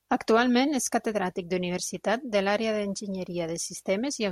Actualment és Catedràtic d'Universitat de l'àrea d'Enginyeria de Sistemes i